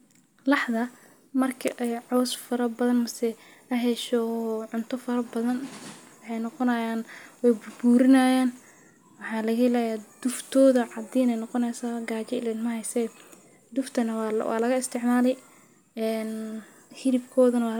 Laxda marki ay coos farabadan mise ay xesho cunta farabadan, waxay nogonayana, way burburanaya, waxa lagaxelaya duuftoda cadiin ay nogoneysa, gaajo ilen maxayse, duuftana walaga isticmali, ee xilobkodana wala